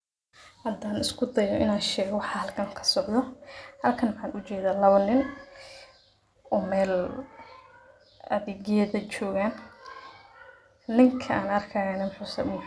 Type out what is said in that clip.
Hadaan isku dayo inaan sheego wax xalkan qasabto. Xalkan ma ahan u jeeda labo nin, oo meel ged ayaad joogaan. Nink aan arkaan ama xubn sababo